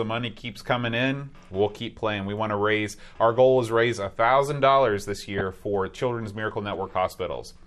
money keeps coming in, we'll keep playing. We want to raise our goal is raise a thousand dollars this year for Children's Miracle Network hospitals.